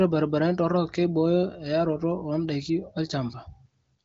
baribarani torok keiboyo eyaroto oo ndaiki olchamba.